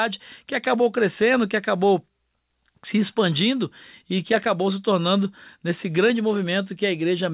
que acabou crescendo, que acabou se expandindo e que acabou se tornando nesse grande movimento que é a Igreja